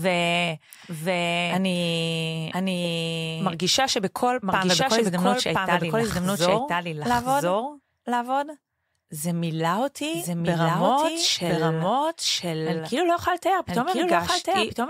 ואני מרגישה שבכל פעם ובכל הזדמנות שהייתה לי לחזור לעבוד, זה מילא אותי ברמות של... אני כאילו לא יכולה לתאר, פתאום